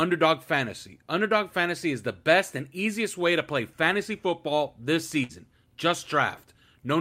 Underdog Fantasy. Underdog Fantasy is the best and easiest way to play fantasy football this season. Just draft. No